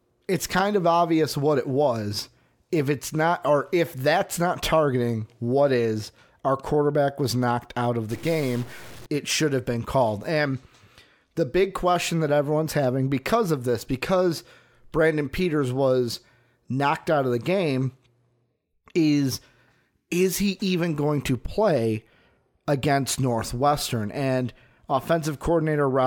It's kind of obvious what it was if it's not, or if that's not targeting, what is? Our quarterback was knocked out of the game. It should have been called. And the big question that everyone's having because of this, because Brandon Peters was knocked out of the game, is is he even going to play against Northwestern? And offensive coordinator Rod